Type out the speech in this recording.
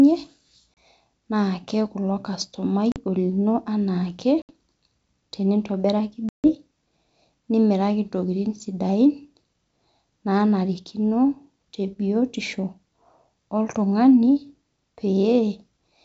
na keaku ilokastomai olino anaake entintobiraki nimiraki ntokitin sidain nanarikino tebiotisho oltungani peyie